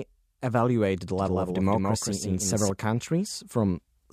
evaluate the level of democracy in several countries from